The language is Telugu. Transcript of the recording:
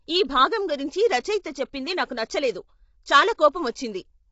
ఈ భాగం గురించి రచయిత చెప్పింది నాకు నచ్చలేదు, చాలా కోపమొచ్చింది.